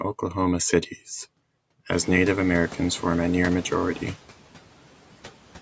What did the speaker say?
Oklahoma cities as Native Americans form a near-majority.